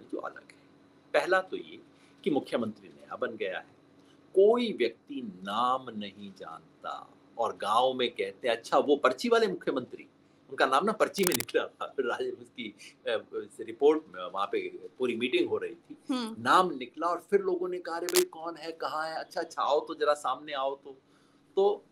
में जो अलग है पहला तो ये कि मुख्यमंत्री नया बन गया है कोई व्यक्ति नाम नहीं जानता और गांव में कहते हैं अच्छा वो पर्ची वाले मुख्यमंत्री उनका नाम ना पर्ची में निकला था राज उसकी रिपोर्ट में वहां पे पूरी मीटिंग हो रही थी हम्म। नाम निकला और फिर लोगों ने कहा अरे भाई कौन है कहाँ है अच्छा अच्छा आओ तो जरा सामने आओ तो तो